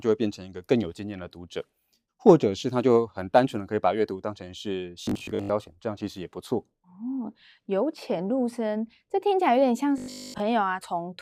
就会变成一个更有经验的读者，或者是他就很单纯的可以把阅读当成是兴趣跟消遣，这样其实也不错。哦，由浅入深，这听起来有点像是小朋友啊，从